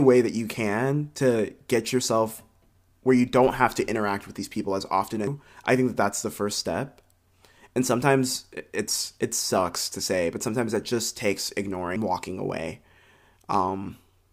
way that you can to get yourself where you don't have to interact with these people as often as do, I think that that's the first step. And sometimes it's it sucks to say, but sometimes that just takes ignoring and walking away. Um,